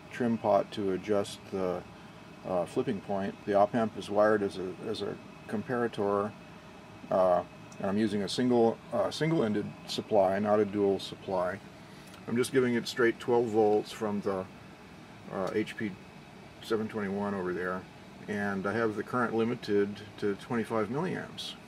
trim pot to adjust the uh, flipping point. The op amp is wired as a, as a comparator. Uh, I'm using a single uh, single-ended supply, not a dual supply. I'm just giving it straight 12 volts from the uh, HP 721 over there and I have the current limited to 25 milliamps